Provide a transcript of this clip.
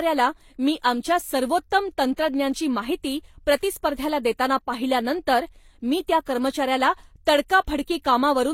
मी आमच्या सर्वोत्तम तंत्रज्ञांची माहिती प्रतिस्पर्ध्याला देताना पाहिल्यानंतर, मी त्या कर्मचाऱ्याला तडकाफडकी कामावरून